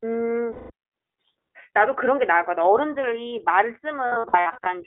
음, 나도 그런 게 나을 것 같아. 어른들이 말을 쓰면 막 약간